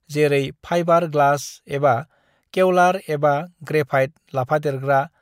जेरै fibre glass एबा Kevlar एबा ग्रेफाइट लाफादेरग्रा